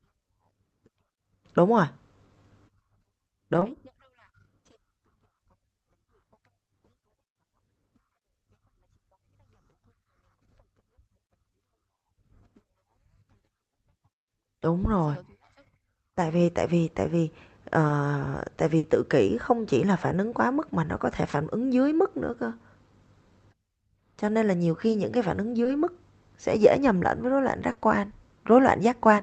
Đúng rồi, đúng, đúng rồi. tại vì tại vì tại vì ờ, tại vì tự kỷ không chỉ là phản ứng quá mức mà nó có thể phản ứng dưới mức nữa cơ cho nên là nhiều khi những cái phản ứng dưới mức sẽ dễ nhầm lẫn với rối loạn giác quan rối loạn giác quan